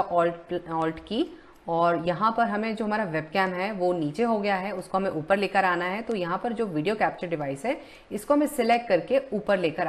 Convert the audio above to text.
alt alt की और यहाँ पर हमें जो हमारा वेब कैम है वो नीचे हो गया है उसको हमें ऊपर लेकर आना है तो यहाँ पर जो वीडियो कैप्चर डिवाइस है इसको हमें सिलेक्ट करके ऊपर लेकर